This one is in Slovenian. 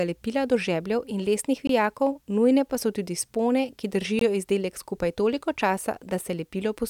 lepila do žebljev in lesnih vijakov, nujne pa so tudi spone, ki držijo izdelek skupaj toliko časa, da se lepilo